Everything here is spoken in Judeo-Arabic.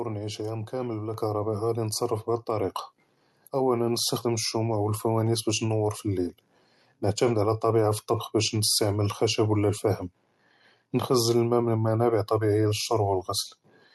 נעיש עאם כאמל בלא כהרבא נצרף בהאד טאריקה: אולאן נסתעמל שמוע ואלפואניס באש נואר פליל, נעתמד עלא אלטביעה באש נסתעמל אלח׳שב ולא אלפח׳ם, נכזן אלמא מן מנאבע טביעיה לש׳רב ואלע׳סל,